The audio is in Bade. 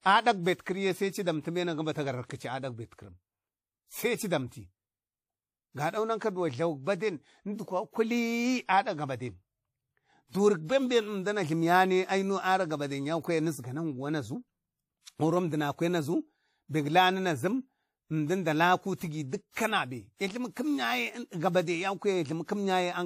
adank bee betkiri ye secadanti yaye binagibatu ka rarckici adak batkiri seci damti gadau nanka jlawak badan engwa kuliyya adak gabadan durik bemben emdanak jlamayane aino har gabade yaukwaya nusga nanguwa na zu, koro əmdan kwen azu, beg lanən azam, zmdən da lukutigi dəkka nabe. Yajləmi kam yaye ga bade yau kwaya